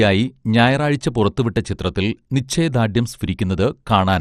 ഞായറാഴ്ച പുറത്തുവിട്ട ചിത്രത്തിൽ നിശ്ചയദാർഢ്യം സ്ഫുരിക്കുന്നത് കാണാനായി